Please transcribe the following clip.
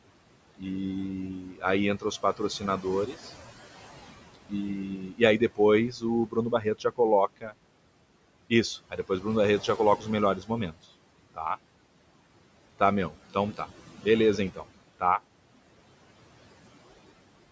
E aí entra os patrocinadores. E, e aí depois o Bruno Barreto já coloca isso. Aí depois o Bruno Barreto já coloca os melhores momentos, tá? Tá, meu. Então tá. Beleza então, tá?